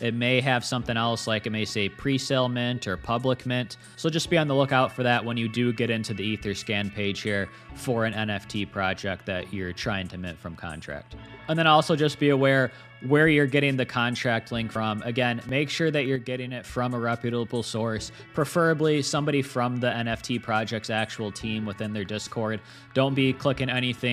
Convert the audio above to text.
It may have something else, like it may say pre-sale mint or public mint. So just be on the lookout for that when you do get into the Etherscan page here for an NFT project that you're trying to mint from contract. And then also just be aware where you're getting the contract link from. Again, make sure that you're getting it from a reputable source, preferably somebody from the NFT project's actual team within their Discord. Don't be clicking anything